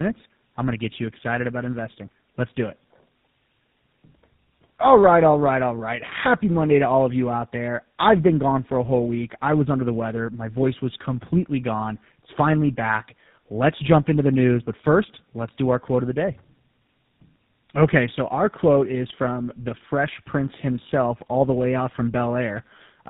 minutes, I'm going to get you excited about investing. Let's do it. All right, all right, all right. Happy Monday to all of you out there. I've been gone for a whole week. I was under the weather. My voice was completely gone. It's finally back. Let's jump into the news, but first, let's do our quote of the day. Okay, so our quote is from the Fresh Prince himself, all the way out from Bel Air.